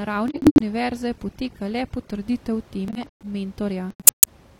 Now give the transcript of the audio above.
ravni univerze poteka le potrditev teme in mentorja.